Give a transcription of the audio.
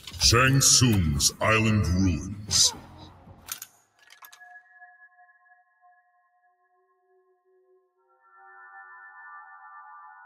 Shang Tsung's Island Ruins.